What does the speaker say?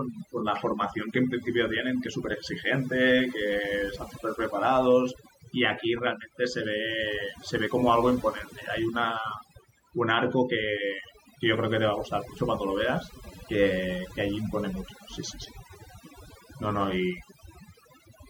con, con la formación que en principio tienen, que es súper exigente, que están súper preparados y aquí realmente se ve, se ve como algo imponente. Hay una, un arco que, que yo creo que te va a gustar mucho cuando lo veas, que, que ahí impone mucho. Sí, sí, sí. No, no, y